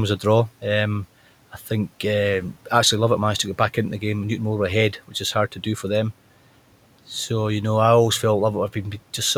was a draw. Um, I think um, actually Lovat managed to get back into the game. Newton were ahead, which is hard to do for them. So you know, I always felt Lovat have been just